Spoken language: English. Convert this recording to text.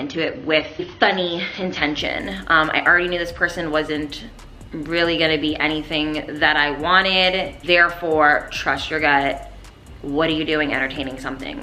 into it with funny intention. Um, I already knew this person wasn't really gonna be anything that I wanted. Therefore, trust your gut. What are you doing entertaining something?